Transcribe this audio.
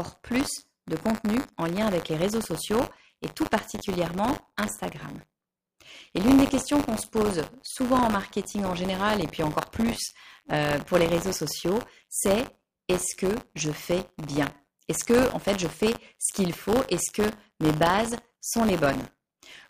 plus de contenu en lien avec les réseaux sociaux et tout particulièrement Instagram. Et l'une des questions qu'on se pose souvent en marketing en général et puis encore plus euh, pour les réseaux sociaux, c'est est-ce que je fais bien Est-ce que en fait je fais ce qu'il faut Est-ce que mes bases sont les bonnes